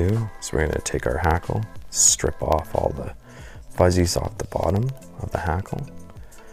do is we're gonna take our hackle, strip off all the fuzzies off the bottom of the hackle,